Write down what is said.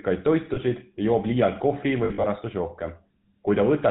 toitusid ja joob liialt kohvi või karastusjooke -- kui ta võtabki